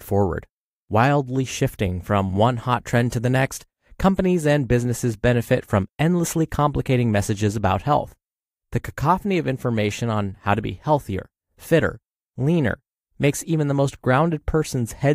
straightforward. Wildly shifting from one hot trend to the next, companies and businesses benefit from endlessly complicating messages about health. The cacophony of information on how to be healthier, fitter, leaner makes even the most grounded person's head